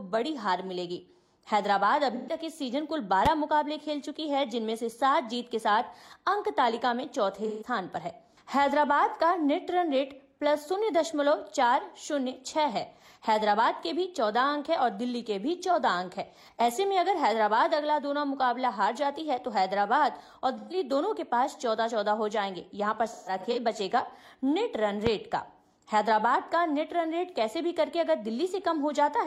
बड़ी हार मिलेगी हैदराबाद अभी तक इस सीजन कुल 12 मुकाबले खेल चुकी है जिनमें से सात जीत के साथ अंक तालिका में चौथे स्थान पर है हैदराबाद का नेट रन रेट प्लस शून्य दशमलव चार शून्य छः है हैदराबाद के भी चौदह अंक है और दिल्ली के भी चौदह अंक है ऐसे में अगर हैदराबाद अगला दोनों मुकाबला हार जाती है तो हैदराबाद और दिल्ली दोनों के पास चौदह चौदह हो जाएंगे यहाँ पर सारा खेल बचेगा नेट रन रेट का हैदराबाद का नेट रन रेट कैसे भी करके अगर दिल्ली से कम हो जाता